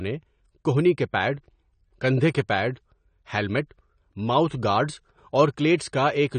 کہنی کے پیڈ، کندھے کے پیڈ، ہیلمٹ، ماؤتھ گارڈز اور کلیٹس کا ایک